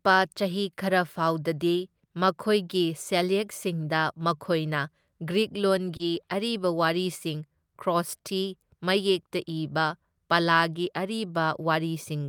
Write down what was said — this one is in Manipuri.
ꯆꯍꯤ ꯈꯔ ꯐꯥꯎꯗꯗꯤ ꯃꯈꯣꯢꯒꯤ ꯁꯦꯜꯌꯦꯛꯁꯤꯡꯗ ꯃꯈꯣꯢꯅ ꯒ꯭ꯔꯤꯛ ꯂꯣꯟꯒꯤ ꯑꯔꯤꯕ ꯋꯥꯔꯤꯁꯤꯡ ꯈꯔꯣꯁꯊꯤ ꯃꯌꯦꯛꯇ ꯏꯕ ꯄꯥꯂꯥꯒꯤ ꯑꯔꯤꯕ ꯋꯥꯔꯤꯁꯤꯡꯒ